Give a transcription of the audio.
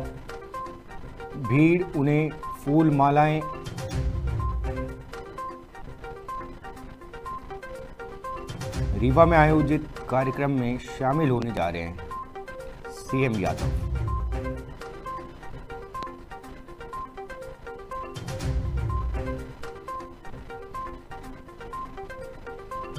भीड़ उन्हें फूल मालाएं रीवा में आयोजित कार्यक्रम में शामिल होने जा रहे हैं सीएम यादव